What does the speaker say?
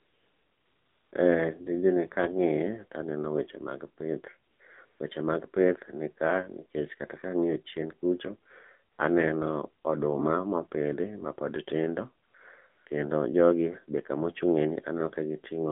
Eh tijni kang'iye to aneno weche mag pith. Weche mag pith nika nikech kata ka ang'iyo chien kucha, aneno oduma mopidhi mapod tindo, kendo jogi bende kamochung'ie ni aneno ka